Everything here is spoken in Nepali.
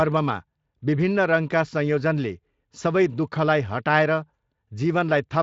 पर्वमा विभिन्न रङका संयोजनले सबै दुःखलाई हटाएर जीवनलाई